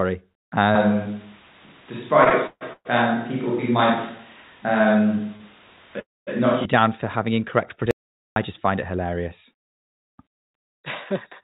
worry. Um, despite um, people who might um, knock you down for having incorrect predictions, I just find it hilarious.